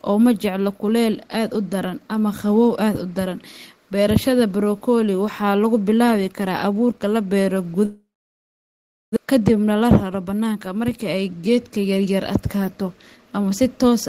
ah ma jecla kulayl aad u daran ama qabow aad u daran. Beerashada brokoli waxaa lagu bilaabi karaa abuurka oo la beero gudaha, kadibna la raro bannaanka marka ay geedka yaryar adkaado, ama si toos